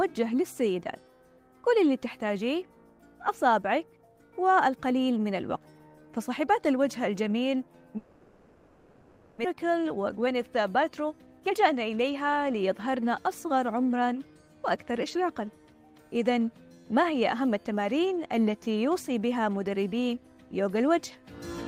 أتوجه للسيدات كل اللي تحتاجيه أصابعك والقليل من الوقت فصاحبات الوجه الجميل ميركل وغوينيث باترو يلجأن إليها ليظهرن أصغر عمرا وأكثر إشراقا إذا ما هي أهم التمارين التي يوصي بها مدربي يوغا الوجه؟